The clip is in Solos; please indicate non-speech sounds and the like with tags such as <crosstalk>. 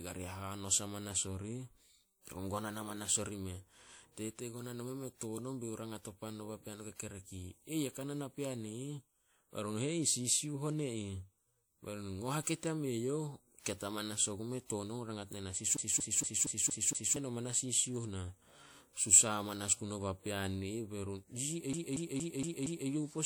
kari hahanos amanas orih, gonan hamanas orimeh. Tete gonan meh me toon on be rangat o pan no papean o kekerek i ih, <unintelligible> "Ya kao na napean i ih." Bai run, "E ih sisiuh on e ih." Bai run, "Ngo haket yame youh." Ket amanas ogumeh toon ogun be youh rangat ne na, "Sih suot no mana sisiuh nah?" Susa hamanas gun o papean i ih be run, <unintelligible> "Eyouh pose